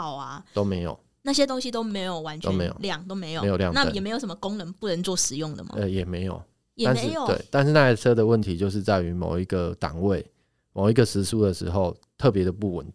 啊，都没有。那些东西都没有完全都没有量都没有，没有量，那也没有什么功能不能做使用的吗？呃，也没有，也没有。对，但是那台车的问题就是在于某一个档位、某一个时速的时候特别的不稳